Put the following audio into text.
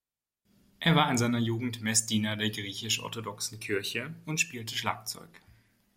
Er war in seiner Jugend Messdiener der griechisch-orthodoxen Kirche und spielte Schlagzeug.